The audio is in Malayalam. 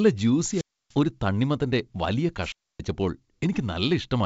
ജ്യൂസി ഒരു തണ്ണിമത്തന്റെ വലിയ കടിച്ചപ്പോൾ എനിക്ക് നല്ല ഇഷ്ടമായി.